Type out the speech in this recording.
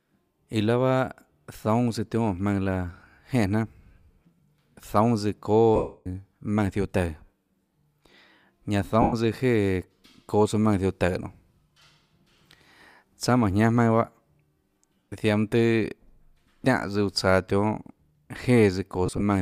Iã laã pahâ zoúnâ tsøã tionhâ óå jmaønã laã jenè jnanà zoúnâ tsøã çóâ jmaùnã ziohå taùå ñanã zoúnâ tsøã jéã çoå tsouã jmaùnã ziohå taùå nionê tsánâ máhå jñánâ jmaønã pahâ ziaã mønã tøâ tiáhå tsøã uå tsaå tionhâ jéã tsøã çoå tsouã jmaùnã